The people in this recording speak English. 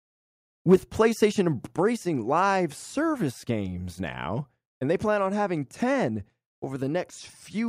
with PlayStation embracing live service games now, and they plan on having 10 over the next few